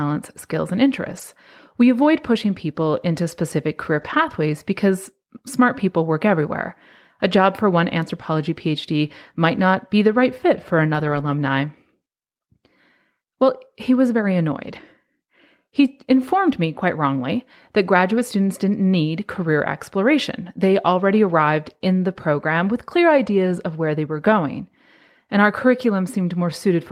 talents, skills, and interests. We avoid pushing people into specific career pathways because smart people work everywhere. A job for one anthropology PhD might not be the right fit for another alumni. Well, he was very annoyed he informed me, quite wrongly, that graduate students didn't need career exploration. They already arrived in the program with clear ideas of where they were going, and our curriculum seemed more suited